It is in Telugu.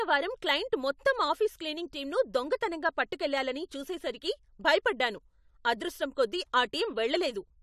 వారం క్లయింట్ మొత్తం ఆఫీస్ క్లీనింగ్ టీంను దొంగతనంగా పట్టుకెళ్ళాలని చూసేసరికి భయపడ్డాను. అదృష్టం కొద్దీ, ఆ టీం వెళ్లలేదు.